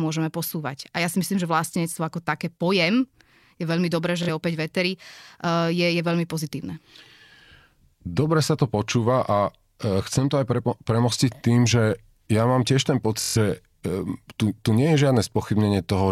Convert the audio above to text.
môžeme posúvať. A ja si myslím, že vlastníctvo ako také pojem je veľmi dobré, že je opäť vetery, eh, je, je veľmi pozitívne. Dobre sa to počúva a eh, chcem to aj pre, premostiť tým, že ja mám tiež ten pocit, že Ehm, tu, tu nie je žiadne spochybnenie toho,